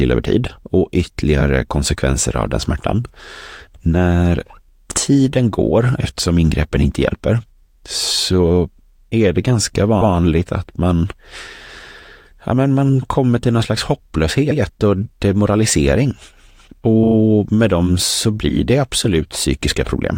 till över tid och ytterligare konsekvenser av den smärtan. När tiden går, eftersom ingreppen inte hjälper, så är det ganska vanligt att man, ja, men man kommer till någon slags hopplöshet och demoralisering. Och med dem så blir det absolut psykiska problem.